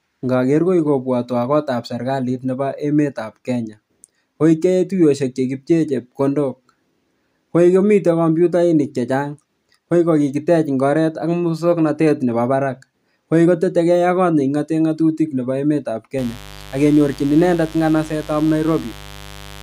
Ngoger koi kobwatwon kotab serkalit nebo emetab Kenya. Koi keyoen toyosiek che kipcheen chepkondok. Koi komiten computainik che chang. Koi ko kikitech eng oret ak muswoknatet nebo barak. Koi ko teteke ak kot ne kingaten ngatutik nebo emetab Kenya ak kenyorchin inendet nganasetab Nairobi.